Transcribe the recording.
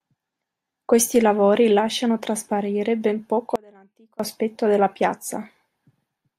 Questi lavori lasciano trasparire ben poco aspetto della piazza.